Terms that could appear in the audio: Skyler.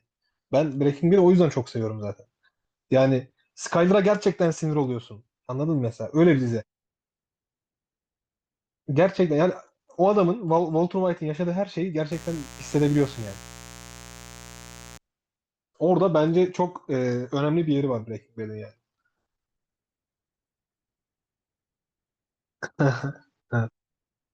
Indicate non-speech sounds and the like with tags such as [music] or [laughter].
Ben Breaking Bad'i o yüzden çok seviyorum zaten. Yani Skyler'a gerçekten sinir oluyorsun. Anladın mı mesela? Öyle bir dizi. Gerçekten yani o adamın Wal- Walter White'in yaşadığı her şeyi gerçekten hissedebiliyorsun yani. Orada bence çok e, önemli bir yeri var Breaking Bad'in yani. [laughs] Evet.